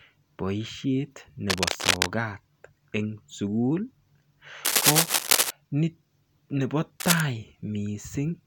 boishet nebo sokat eng sukul ko nebo tai mising